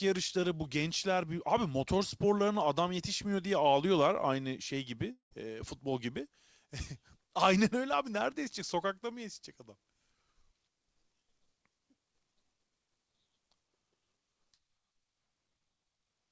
yarışları bu gençler bu- abi motor sporlarına adam yetişmiyor diye ağlıyorlar aynı şey gibi e, futbol gibi. Aynen öyle abi nerede yetişecek sokakta mı yetişecek adam?